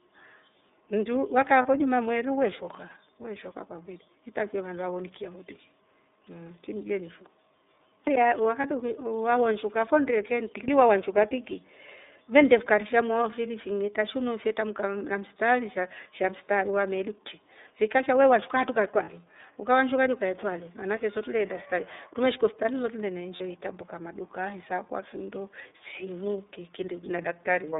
Mndu wakaa fo juma mweeri fo we shoka we shoka kabisa itakiwe vandu va wonikie fo tiki shi mgeni fo, pia wakati wa vashuka fo ndekeni tiki. ili wavanshuka tiki wennde fikari fyamwao fili fiinng'ita shi no fye trambuka na mstaari sha. sha mstaari wa meli kutri vikasha we vashuka haatro ukatwraa se ukavansuka li ukatwra se. Maan tro tuleenda hospitali trumeshika hospitali nlo ndo tule enjoi itrambuka maduka aah isaakwa fiindo simuu kiki na daktaari wa